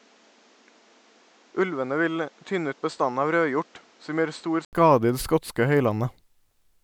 Ulvene vil tynne ut bestanden av rødhjort , som gjør stor skade i det skotske høylandet.